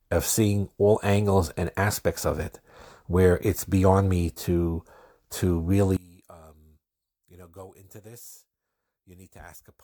of seeing all angles and aspects of it where it's beyond me to to really um, you know go into this you need to ask a